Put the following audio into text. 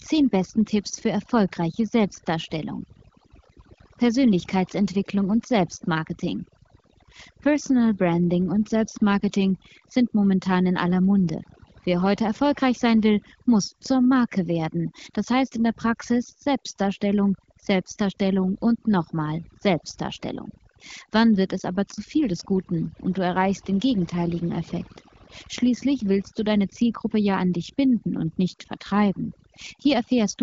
10 besten Tipps für erfolgreiche Selbstdarstellung. Persönlichkeitsentwicklung und Selbstmarketing. Personal Branding und Selbstmarketing sind momentan in aller Munde. Wer heute erfolgreich sein will, muss zur Marke werden. Das heißt in der Praxis Selbstdarstellung, Selbstdarstellung und nochmal Selbstdarstellung. Wann wird es aber zu viel des Guten und du erreichst den gegenteiligen Effekt? Schließlich willst du deine Zielgruppe ja an dich binden und nicht vertreiben. Hier erfährst